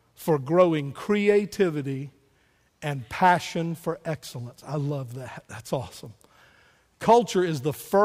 for growing creativity and passion for excellence. I love that. That's awesome. Culture is the fertile